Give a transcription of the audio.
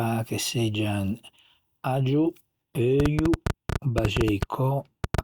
pâ che seggian: aggio, euio, baxeicö, a